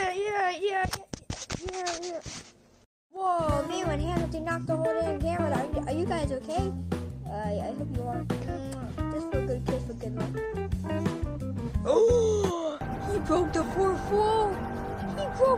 yeah, yeah, yeah, yeah. yeah. Whoa, me and Hamilton knocked the whole damn camera down. Are you guys okay? Uh, yeah, I hope you are. Just for a good kiss for good luck. Oh, he broke the fourth wall. He broke